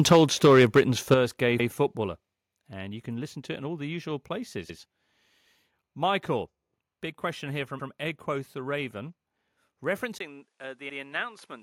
Untold Story of Britain's First Gay Footballer and you can listen to it in all the usual places. Michael, big question here from Ed Quoth the Raven, referencing uh, the announcement this week